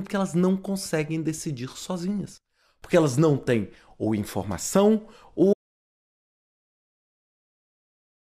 porque elas não conseguem decidir sozinhas, porque elas não têm ou informação ou